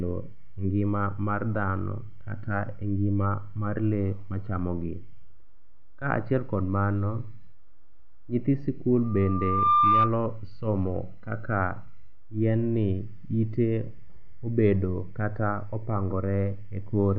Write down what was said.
e ngima mar dhano kata e ngima mar lee machamogi. Kaachiel kod mano, nyithi sikul bende nyalo somo kaka yien ni ite obedo kata opangore e kor